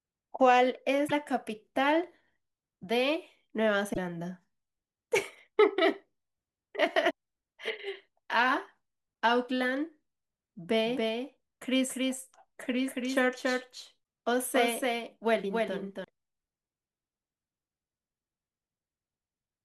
¿Cuál es la capital de Nueva Zelanda? A. Auckland. B. Chris- Christchurch. O C. Wellington.